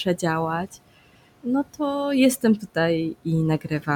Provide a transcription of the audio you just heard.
przedziałać, no to jestem tutaj i nagrywam